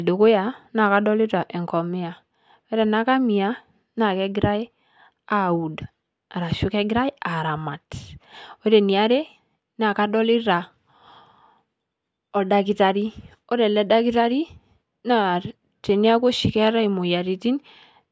dukuya naa kadolita enkamia, ore ena nkamia naa kegirai auud arashu kegirai aramaat. Ore niare naa kadolita oldaktari ore ele ldaktari naa teneaku shii keetai moyiaritin